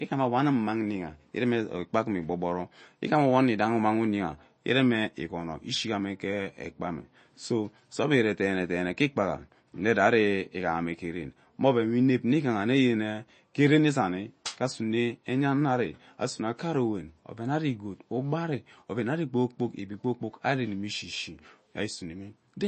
igham we aghaa mmang nyiha irem ekpa aghum igboro igham we onodniahi immang yiha ishiga me ikono ishigame ge ekpame so soap ire deene ge ikpaiha nne sari ighama ge rem me oven we inep nne ighaha nne ke ren izani asume enya ano ari asume akarowen oven ari gwood ugba ari oven ari kpoo kpok egbi kpoo kpok inimi shishi ari isuneme den